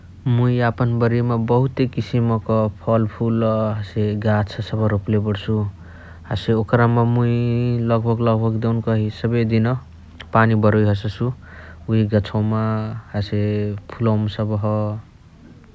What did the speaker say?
मुइ यापन बारीयामा बहुते किसिमक फल्फुल हसे गाछ सबह रोपले बणसु । हसे ओकरमा मुइ लगभग लगभग देउनकही सबेदिन पानी बरोइ हससु उहे गछवमा हसे फुलवमा सबह ।